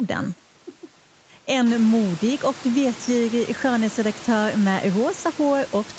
Boden. En modig och vetgirig skönhetsredaktör med rosa hår och